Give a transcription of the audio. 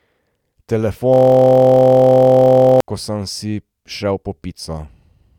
Telefon ko sem si šel po pico.